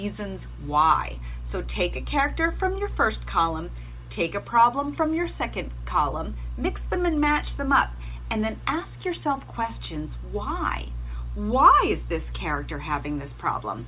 reasons why so take a character from your first column take a problem from your second column mix them and match them up and then ask yourself questions why? Why is this character having this problem?